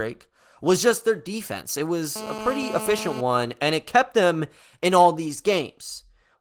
break was just their defense. It was a pretty efficient one, and it kept them in all these games.